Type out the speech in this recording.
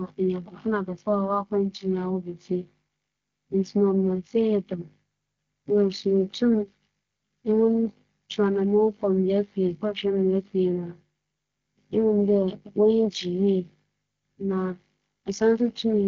a Ghana nyaa ne fahodzi fii Aborͻfo nsa mu. Dɛm da yi som bo ma Ghananyi biara ma dɛm ntsi mbrɛ skuulfo mbofra twa kurow mu na wͻyɛ dede bͻ ose, ͻma m'enyi gye dɛm da yi ho